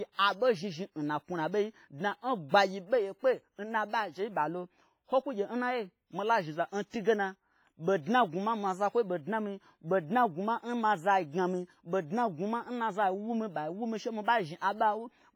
aɓozhni zhni n na knwunuaɓei. dna n gbagyi ɓo yekpe n na aɓo ajei n ɓalo. Ho kwugye n naiye mila zhni za n tun ge na ɓodna n gnwuma n ma zakwoi ɓei dnami, ɓodna n gnwuma n ma zai gnami, ɓodna n gnwuma n ma zai wu mi ɓai wumi she mi ba zhni aɓo n wu,